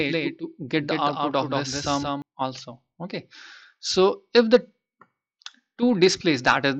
display to get the output of this sum also okay so if the two displays that is